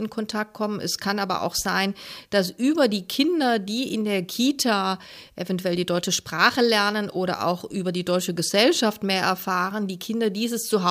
in Kontakt kommen. Es kann aber auch sein, dass über die Kinder, die in der Kita eventuell die deutsche Sprache lernen oder auch über die deutsche Gesellschaft mehr erfahren, die Kinder dieses